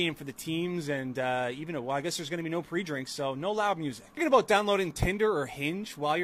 for the teams, and uh, even a, well, I guess there's going to be no pre drinks so no loud music. Thinking about downloading Tinder or Hinge while you're